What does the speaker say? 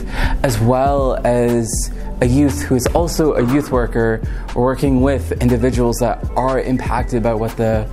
as well as a youth who is also a youth worker working with individuals that are impacted by what the